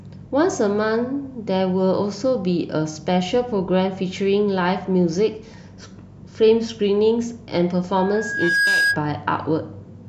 once a month there will also be a special programme featuring live music film screenings and performance inspired by artwork